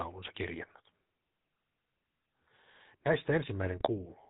kirjannut. Näistä ensimmäinen kuuluu.